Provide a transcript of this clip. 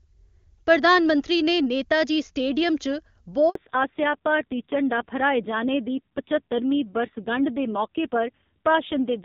प्रधानमंत्री ने नेताजी स्टेडियम च बोस आस्सेआ भारती झंडा फहराए जाने दी पच्चतरमीं बरसगंढ दे मौके पर भाशन दे